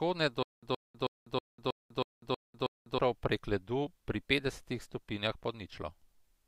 vzhodne do kilometrov prek ledu pri petdesetih stopinjah pod ničlo.